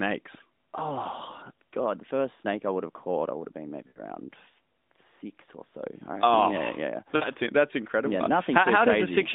snakes? Oh, God, the first snake I would have caught, I would have been maybe around six or so. oh, yeah, yeah, yeah. That's that's incredible. Yeah, nothing how, too How crazy. does a six-year-old